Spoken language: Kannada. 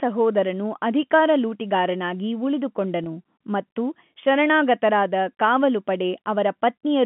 ಸಹೋದರನು ಅಧಿಕಾರ ಲೂಟಿಗಾರನಾಗಿ ಉಳಿದುಕೊಂಡನು ಮತ್ತು ಶರಣಾಗತರಾದ ಕಾವಲುಪಡೆ, ಅವರ ಪತ್ನಿಯರು